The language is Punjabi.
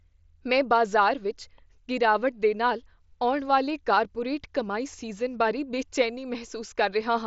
ਮੈਂ ਬਾਜ਼ਾਰ ਵਿੱਚ ਗਿਰਾਵਟ ਦੇ ਨਾਲ ਆਉਣ ਵਾਲੇ ਕਾਰਪੋਰੇਟ ਕਮਾਈ ਸੀਜ਼ਨ ਬਾਰੇ ਬੇਚੈਨੀ ਮਹਿਸੂਸ ਕਰ ਰਿਹਾ